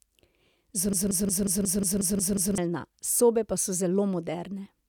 kolonialna, sobe pa so zelo moderne.